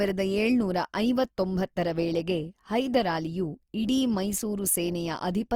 ೧೭೫೯ರ ವೇಳೆಗೆ ಹೈದರಾಲಿಯು ಇಡೀ ಮೈಸೂರು ಸೇನೆಯ